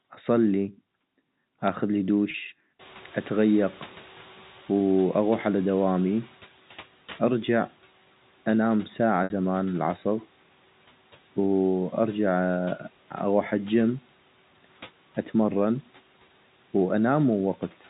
اصلي ، اخذلي دوش ، اتغيق واغوح على دوامي - ارجع انام ساعة زمان العصغ ، وارجع اغوح عالجم اتمرن ، وانام من وقت